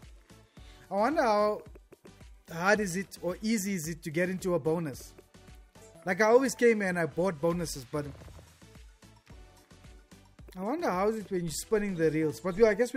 I wonder how hard is it or easy is it to get into a bonus? Like I always came and I bought bonuses, but I wonder how is it when you're spinning the reels. But we, I guess